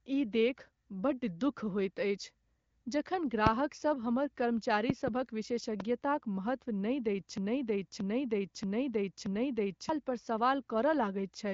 ई देखि बड़ दुख होइत अछि जखन ग्राहकसभ हमर कर्मचारीसभक विशेषज्ञताक महत्व नहि दैत छथि पर सवाल करय लगैत छथि।